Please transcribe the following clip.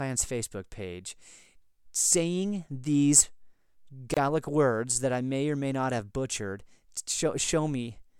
Clans Facebook page saying these Gallic words that I may or may not have butchered. Show, show me,